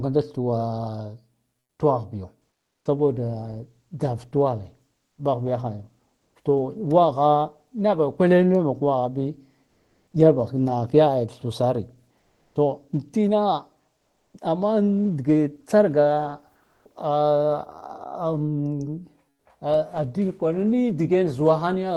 bakanda thwa twagh biyo saboda daf twaghe bagh yaghayo to wagha bi yan baghak naghak yagha thusare to kina amman dge tsarga adin kwaran nidgne zuwagha niya